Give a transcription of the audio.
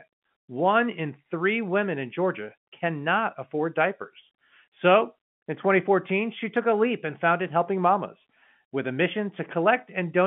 One in three women in Georgia cannot afford diapers. So, in 2014, she took a leap and founded Helping Mamas with a mission to collect and